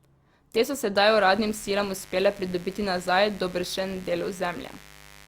Te so sedaj uradnim silam uspele pridobiti nazaj dobršen del ozemlja.